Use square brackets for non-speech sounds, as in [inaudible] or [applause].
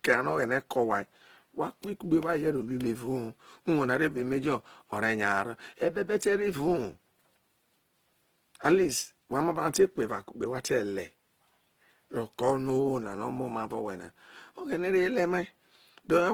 ke ha no o̱ghene̱ o̱ ke owhai wa re ye ro lu iruo evao uwo yo ore ya haro yo̱ ebe be te ro evao uwo [hesitation] at liet wa ma va ne te eva kugbe we te le ro̱ ko̱ onowo na no̱ mo na avo owe na oghene vo yo ehe mai then